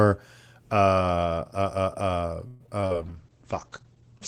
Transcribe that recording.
uh, uh, uh, uh um, fuck,